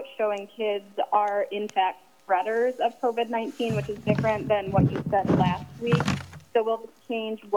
showing kids are in fact spreaders of COVID-19, which is different than what you said last week will change